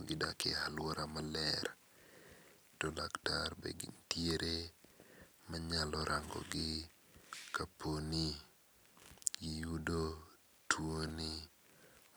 gidak e aluora maler to daktar be nitiere ma nyalo rangogi kaponi giyudo tuomni